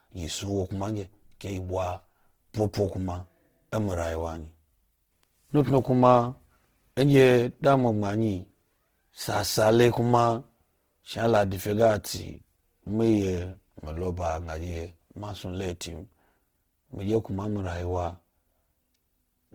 da mi gbma nyi, sasale kuma shnandye ladife ga tsimiye mi lo baba m. Miɗye kuma e mi rayiwa